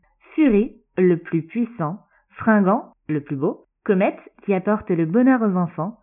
Fury, le plus puissant, Fringant, le plus beau, Comète, qui apporte le bonheur aux enfants,